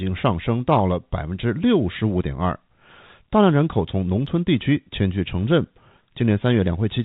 经上升到了百分之六十五点二。大量人口从农村地区迁居城镇。今年三月两会期